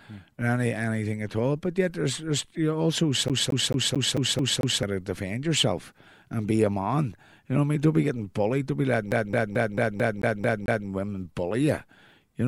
mm. or any anything at all. But yet, there's, there's you also still to defend yourself and be a man. You know what I mean? Don't be getting bullied. Don't be letting women bully you. You